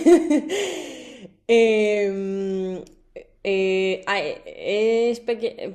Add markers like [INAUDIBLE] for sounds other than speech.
[LAUGHS] em, eh, ah, eh, es pequeño.